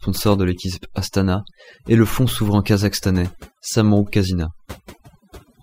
sponsor de l'équipe Astana est le fonds souverain kazakhstanais Samrouk-Kazyna.